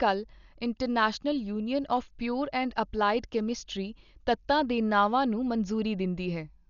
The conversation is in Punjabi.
ਕਲ International Union of Pure and Applied Chemistry ਤੱਤਾਂ ਦੇ ਨਾਵਾਂ ਨੂੰ ਮਨਜ਼ੂਰੀ ਦਿੰਦੀ ਹੈ